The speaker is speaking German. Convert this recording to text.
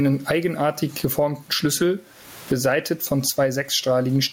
einen eigenartig geformten Schlüssel, beseitet von zwei sechsstrahligen